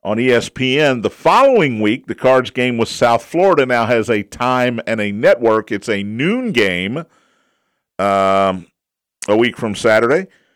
on ESPN. The following week, the Cards game with South Florida now has a time and a network. It's a noon game, um, a week from Saturday